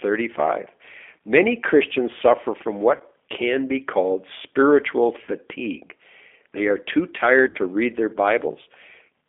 6:35. Many Christians suffer from what can be called spiritual fatigue. They are too tired to read their Bibles,